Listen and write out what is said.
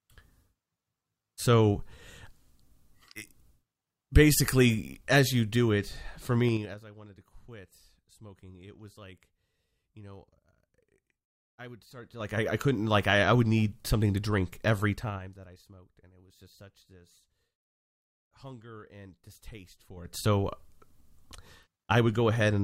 so basically as you do it for me as i wanted to quit smoking it was like you know i would start to like i, I couldn't like I, I would need something to drink every time that i smoked and it was just such this hunger and distaste for it so I would go ahead and